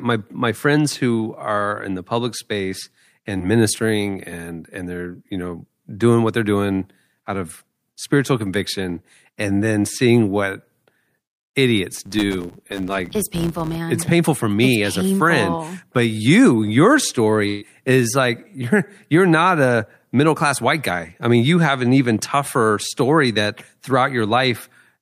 my, my friends who are in the public space and ministering and and they're you know doing what they're doing out of spiritual conviction, and then seeing what idiots do and like it's painful, man. It's painful for me it's as painful. a friend. But you, your story is like you're you're not a middle class white guy. I mean, you have an even tougher story that throughout your life